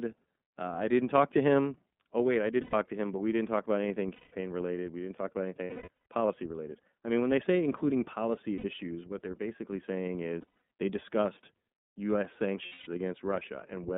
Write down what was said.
uh, I didn't talk to him. Oh, wait, I did talk to him, but we didn't talk about anything campaign related. We didn't talk about anything policy related. I mean, when they say including policy issues, what they're basically saying is they discussed U.S. sanctions against Russia and